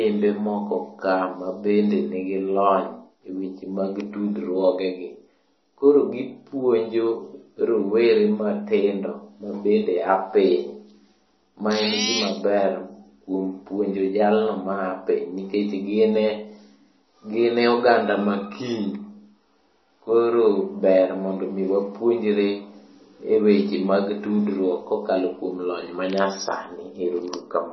moko ka mabende nigi lony e weche mag tudruogegi. Koro gipuonjo rowere matindo mabende a pinj ,mabende en gimaber kuom puonjo jalno maya piny nikech gin e oganda makiny. Koro ber mondo mi wapuonjre weche mag tudruok kokalo kuom lony manyasani. Ero uru